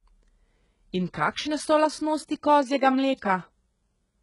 In kakšne so lastnosti kozjega mleka?